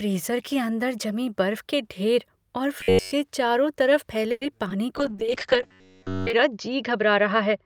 freezer के अंदर जमी बर्फ के ढेर और फ्रिज के चारों तरफ फैले पानी को देखकर तो मेरा जी घबरा रहा है,